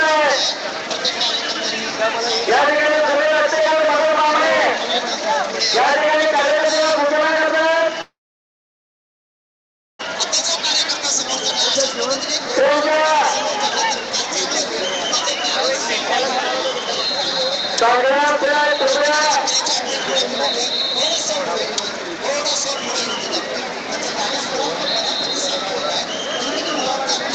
है याद रखिए खुले बच्चे मगर मामले याद पहले बच्चे का घटना करता है क्या Thank you.